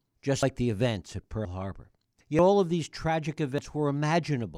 just like the events at Pearl Harbor. Yet all of these tragic events were imaginable,